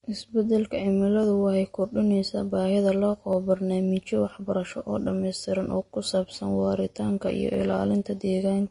Isbeddelka cimiladu waxay kordhinaysaa baahida loo qabo barnaamijyo waxbarasho oo dhamaystiran oo ku saabsan waaritaanka iyo ilaalinta deegaanka.